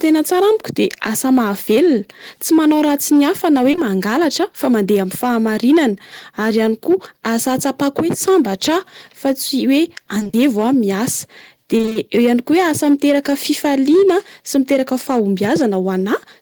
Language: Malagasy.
tena tsara amiko dia asa mahavelona. Tsy manao ratsy ny hafa na hoe mangalatra fa mandeha amin'ny fahamarinana. Ary ihany koa asa ahatsapako hoe sambatra aho, fa tsy hoe andevo aho miasa. De eo ihany koa hoe asa mitereka fifaliana sy miteraka fahombiazana ho anà